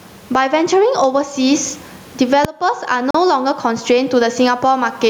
by venturing overseas developers are no longer constrained to the Singapore market